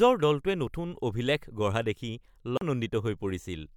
নিজৰ দলটোৱে নতুন অভিলেখ গঢ়া দেখি আনন্দিত হৈ পৰিছিল